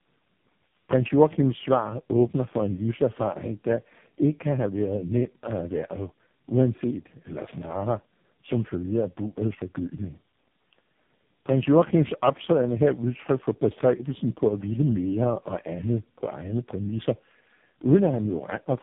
Prins Joachims svar åbner for en livserfaring, der ikke kan have været nem at erhverve, uanset eller snarere som følge af burets forgyldning. Prins Joachims optræden er her udtryk for bestræbelsen på at ville mere og andet på egne præmisser, uden at han jo render